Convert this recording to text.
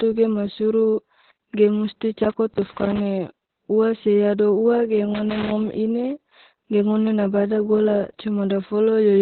ge masuru ge musti cako tufkange, ua se yado ua ge ngone mom ine ge ngone na bada gola coma dofolo yo